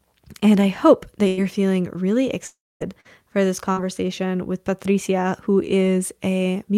And I hope that you're feeling really excited for this conversation with Patricia, who is a